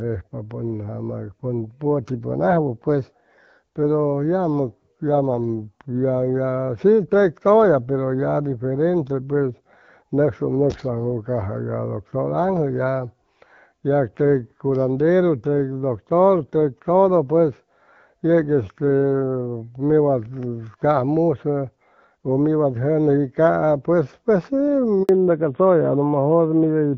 jejpa pʉn jama pʉn wʉtipʉnajwʉ pues pero yamam shi tec tʉlla pero ya diferente pues ʉcpa nʉcsawʉyʉ ca doctor aŋjʉ ya teg curandero te doctor teg todo pues yeg este mit wa cajmusʉ u mit wa jʉnʉji caa pues si minpa ca tʉlla alomejor miy